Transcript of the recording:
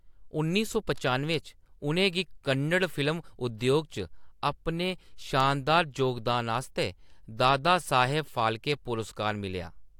उन्नी सौ पचानुए च, उʼनेंगी कन्नड़ फिल्म उद्योग च अपने शानदार जोगदान आस्तै दादा साहेब फाल्के पुरस्कार मिलेआ।